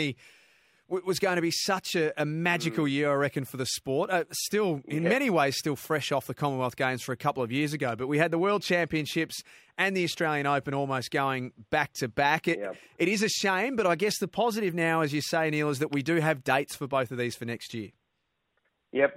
was going to be such a, a magical mm. year, I reckon, for the sport. Uh, still, in many ways, still fresh off the Commonwealth Games for a couple of years ago. But we had the World Championships and the Australian Open almost going back to back. It, it is a shame, but I guess the positive now, as you say, Neil, is that we do have dates for both of these for next year. Yep,